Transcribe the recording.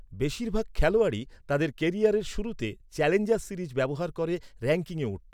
বেশিরভাগ খেলোয়াড়ই তাদের কেরিয়ারের শুরুতে চ্যালেঞ্জার সিরিজ ব্যবহার করে র‌্যাঙ্কিংয়ে উঠতে।